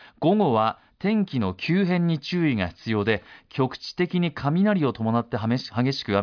午後は天気の急変に注意が必要で局地的に雷を伴って激しく